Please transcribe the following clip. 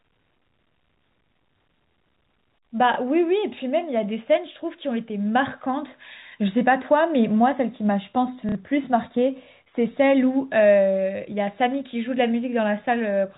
Bah oui, oui, et puis même, il y a des scènes, je trouve, qui ont été marquantes. Je sais pas toi, mais moi, celle qui m'a, je pense, le plus marquée, c'est celle où euh, il y a Samy qui joue de la musique dans la salle euh,